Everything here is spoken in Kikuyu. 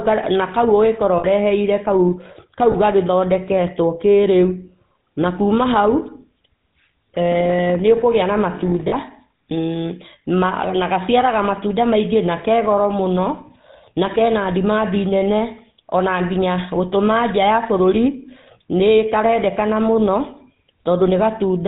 na akũ ũngĩkorwo ũrehete kaũ kaũ gagĩthondeketwo kĩrĩũ na kũma haũ eeh nĩ ũkũgĩa na matũnda mmh na gaciaraga matũnda maingĩ na kegoro mũno nakena dimadi nene ona nginya gũtũma nja ya bũrũri nĩ karendekana mũno tondũ nĩ gatũnda